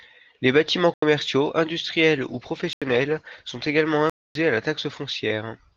Les bâtiments commerciaux, industriels ou professionnels sont également imposés à la taxe foncière.